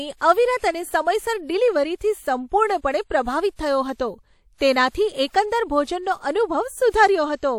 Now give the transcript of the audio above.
અવિરત અને સમયસર ડિલિવરીથી સંપૂર્ણપણે પ્રભાવિત થયો હતો, તેનાથી એકંદર ભોજનનો અનુભવ સુધર્યો હતો.